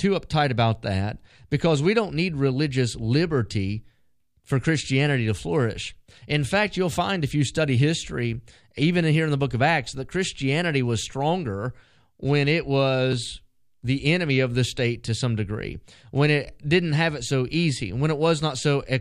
too uptight about that because we don't need religious liberty for Christianity to flourish. In fact, you'll find if you study history, even here in the book of Acts, that Christianity was stronger when it was the enemy of the state to some degree, when it didn't have it so easy, when it was not so